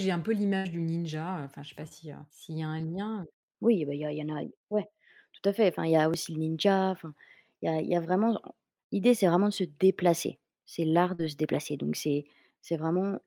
j'ai un peu l'image du ninja. Euh, enfin, je sais pas euh, s'il y a un lien. Oui, bah, il y, en a. Ouais, tout à fait. Enfin, il y a aussi le ninja. Enfin, il y a, vraiment. L'idée, c'est vraiment de se déplacer. C'est l'art de se déplacer. Donc, c'est c'est vraiment